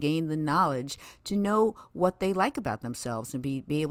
gain the knowledge to know what they like about themselves and be, be able